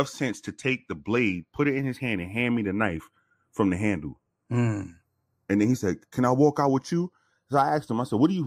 sense to take the blade, put it in his hand, and hand me the knife from the handle. Mm. And then he said, Can I walk out with you? So I asked him, I said, What do you